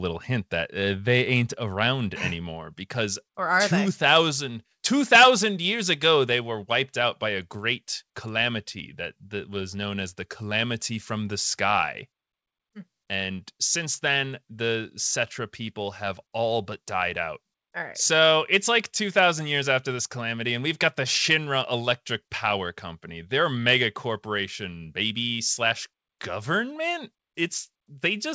little hint that uh, they ain't around anymore because 2000, years ago they were wiped out by a great calamity that, that was known as the calamity from the sky. Hmm. And since then, the Cetra people have all but died out. All right. So it's like 2,000 years after this calamity, and we've got the Shinra Electric Power Company. They're mega corporation, baby slash government. It's they just